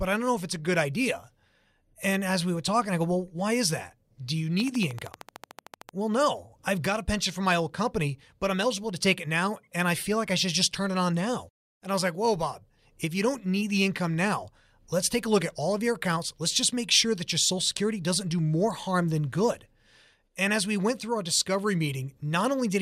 but I don't know if it's a good idea. And as we were talking, I go, Well, why is that? Do you need the income? well, no, I've got a pension from my old company, but I'm eligible to take it now, and I feel like I should just turn it on now. And I was like, whoa, Bob, if you don't need the income now, let's take a look at all of your accounts. Let's just make sure that your Social Security doesn't do more harm than good. And as we went through our discovery meeting, not only did